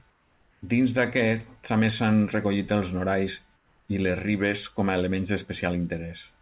Dins d'aquest també s'han recollit els norais i les ribes com a elements d'especial interès.